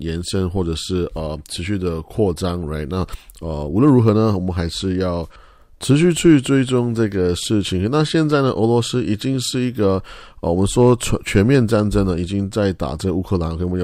延伸或者是呃持续的扩张，right？那呃无论如何呢，我们还是要持续去追踪这个事情。那现在呢，俄罗斯已经是一个呃我们说全全面战争了，已经在打这乌克兰，给我们有